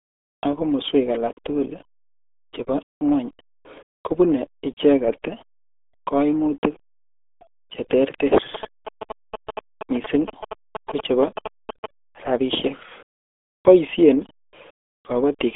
ak komoswek alak tugul chebo ng'weny kobunei icheget kaimutik cheterter mising' ko chebo rabishek boishen kabotik